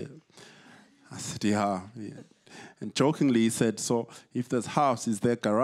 I said, yeah. yeah. And jokingly, he said, "So if there's house, is there